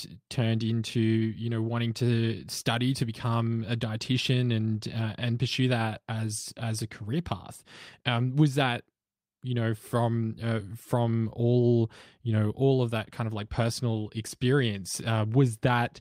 turned into you know wanting to study to become a dietitian and uh, and pursue that as as a career path. Um, was that you know from uh, from all you know all of that kind of like personal experience? Uh, was that